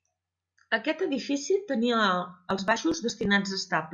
Aquest edifici tenia els baixos destinats a estables